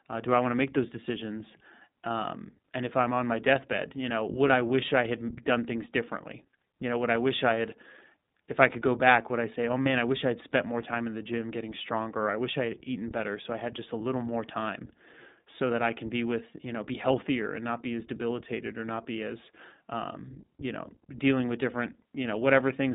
Uh, do I want to make those decisions? Um, and if I'm on my deathbed, you know, would I wish I had done things differently? You know, would I wish I had if I could go back, would I say, oh man, I wish I'd spent more time in the gym getting stronger. I wish I had eaten better so I had just a little more time so that I can be with, you know, be healthier and not be as debilitated or not be as, um, you know, dealing with different, you know, whatever things